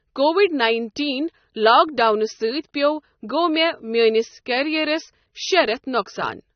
Covid nineteen لاکڈونہٕ سۭتۍ پیوو گوٚو مےٚ میٲنِس کیریرس شیٚے رٮ۪تھ نۄقصان۔